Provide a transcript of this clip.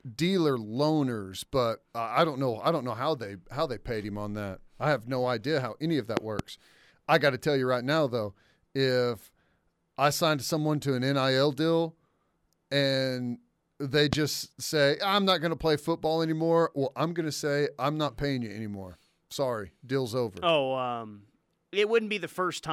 dealer loaners, but uh, I don't know. I don't know how they how they paid him on that. I have no idea how any of that works. I got to tell you right now, though, if I signed someone to an NIL deal and they just say, "I'm not going to play football anymore," well, I'm going to say, "I'm not paying you anymore. Sorry, deal's over." Oh, um, it wouldn't be the first